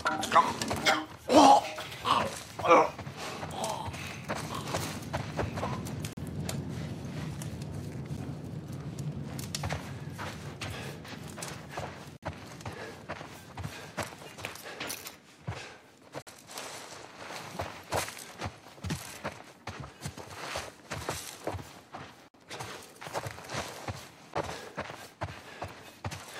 Come.